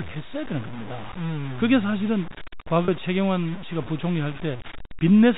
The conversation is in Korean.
했어야 되는 겁니다. 음. 그게 사실은 과거 최경환 씨가 부총리 할때 빚내서